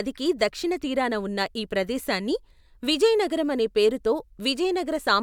నదికి దక్షిణ తీరాన ఉన్న ఈ ప్రదేశాన్ని, విజయనగరం అనే పేరు తో విజయనగర